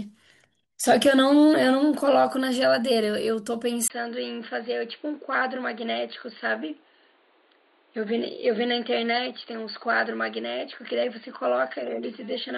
Só que eu não, eu não coloco na geladeira. Eu, eu tô pensando em fazer é tipo um quadro magnético, sabe? Eu vi, eu vi na internet, tem uns quadros magnéticos que daí você coloca eles e deixa na